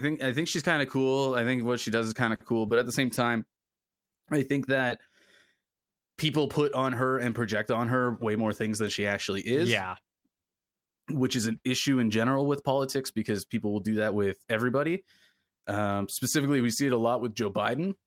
think I think she's kind of cool. I think what she does is kind of cool, but at the same time I think that people put on her and project on her way more things than she actually is. Yeah. Which is an issue in general with politics because people will do that with everybody. Um, specifically, we see it a lot with Joe Biden,